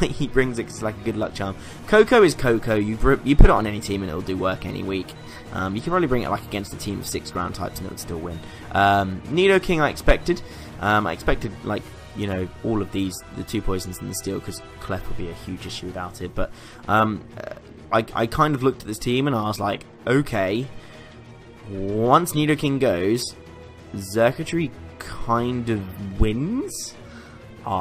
he brings it, because it's like a good luck charm. Koko is Koko. You, you put it on any team and it'll do work any week. Um, you can probably bring it like against a team of six ground types and it would still win. Um, Nido King I expected. Um, I expected like you know all of these the two poisons and the steel because Clef would be a huge issue without it. But um, I, I kind of looked at this team and I was like, okay. Once Nido King goes, Xurkitree kind of wins are